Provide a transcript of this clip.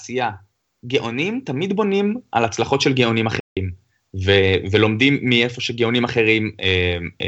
גאונים תמיד בונים על הצלחות של גאונים אחרים, ו, ולומדים מאיפה שגאונים אחרים אה, אה,